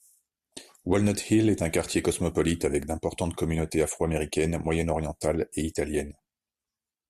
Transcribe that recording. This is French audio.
Walnut Hill est un quartier cosmopolite avec d'importantes communautés afro-américaine, moyenorientale et italienne.